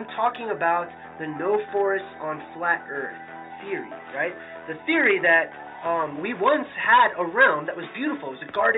talking about the no forests on flat earth theory, right? The theory that um, we once had a realm that was beautiful. It was a garden